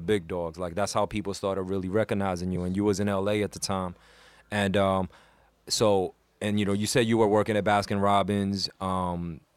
big dogs. Like that's how people started really recognizing you. And you was in LA at the time, and um, so and you know you said you were working at Baskin Robbins, um,